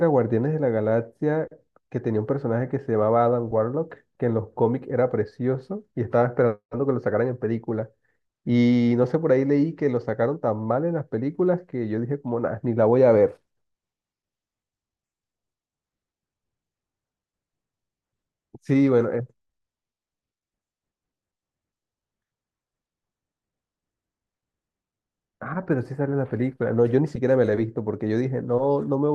era Guardianes de la Galaxia, que tenía un personaje que se llamaba Adam Warlock, que en los cómics era precioso y estaba esperando que lo sacaran en película. Y no sé, por ahí leí que lo sacaron tan mal en las películas que yo dije como, nada, ni la voy a ver. Sí, bueno, Ah, pero sí sale en la película. No, yo ni siquiera me la he visto porque yo dije, no, no me